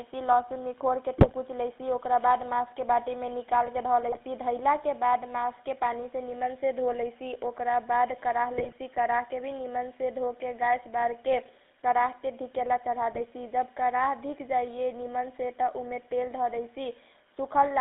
लहसुन निखोर के थेकुच लैसी ओकरा बाद मासके बाटिमे निकालके धलैसी धैलाके बाद मासके पानीसे निमनसे धोलैसी ओकरा बाद कराह लैसी कराके भि निमनसे धोके गैस बारके कराहके धिकेला चढादैसी जब कराह धिक जैए निमनसे त उमे तेल धरदैसी सुखल